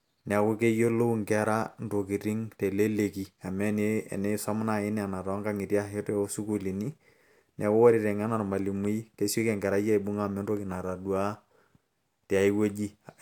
neeku keyiolou inkera ntokitin teleleki amu eniisum naaji nena toonkang'itie ashu toosukuuluni neeku ore iteng'en ormalimui kesioki enkerai aibung amu entoki natadua tiay wueji